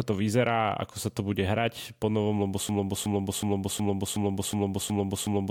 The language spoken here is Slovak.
to vyzerá, ako sa to bude hrať po novom, lebo sú